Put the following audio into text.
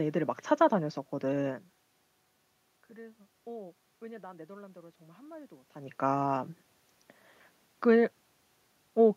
애들을 막 찾아다녔었거든. 그래서, 어, 왜냐 난 네덜란드어를 정말 한마디도 못하니까. 그, 어,